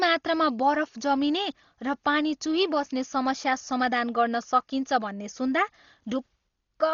मात्रामा बरफ जमिने र पानी चुहिबस्ने समस्या समाधान गर्न सकिन्छ भन्ने सुन्दा ढुक्क